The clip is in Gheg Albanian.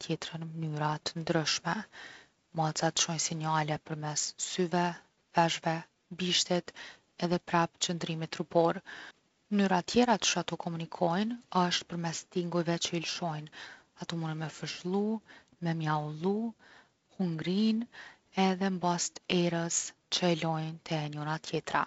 tjetrën n’mnyra t’ndryshme. Macat qojn’ sinjale përmes syve, veshve, bishtit edhe prap qëndrimit trupor’. Mnyra tjera qysh ato komunikojn’ osht përmes tingujve që i lshojn’. Ato munen me fërshllu, me mjaullu, hungrinë edhe n’baz’ t’erës që e lojnë te njona tjetra.